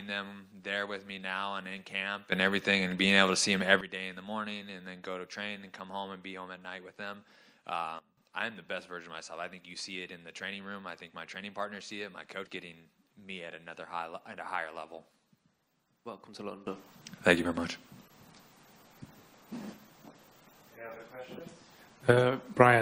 them there with me now and in camp and everything and being able to see them every day in the morning and then go to train and come home and be home at night with them um, i'm the best version of myself i think you see it in the training room i think my training partners see it my coaches getting me at another high at a higher level welcome to london thank you very much uh, Bryan,